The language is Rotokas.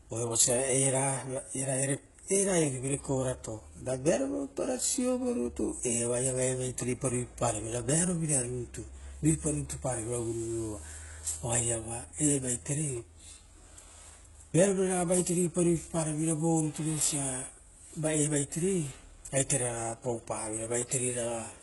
uvavosia era aiorivere korato a vearopie. Vira rutu ora siovouvere eva oaia evaitere pa ruipa rutu paraveira vova gorigoria oaiava evaitere vearovira raga vaitere pa vea arovi raraga ruipa parovere vo rutu re osia evaite raga paupavera